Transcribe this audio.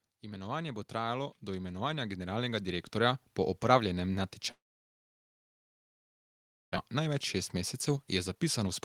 Imenovanje bo trajalo do imenovanja generalnega direktorja po opravljenem natečajnem največ šest mesecev, je zapisano v